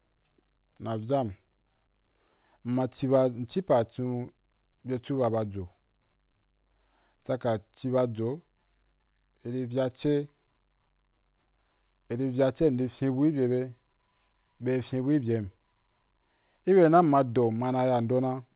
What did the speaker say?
na vyan, īn ma, ǐnci pa nacun ba jo – in tsaka cí ba jo, iri vyace, indi fyin bu kí byebe, bye ftínbu ki byemí. Ki byena in ma do in ma na yando na,